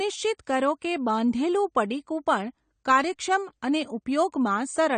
સુનિશ્ચિત કરો કે બાંધેલું પડીકું પણ કાર્યક્ષમ અને ઉપયોગમાં સરળ